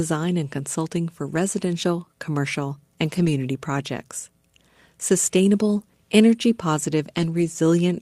design and consulting for residential, commercial, and community projects. Sustainable, energy positive, and resilient